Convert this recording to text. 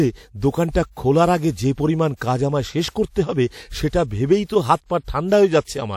দোকানটা খোলার আগে যে পরিমাণ কাজ আমায় শেষ করতে হবে সেটা ভেবেই তো হাত পা ঠাণ্ডা হয়ে যাচ্ছে আমার।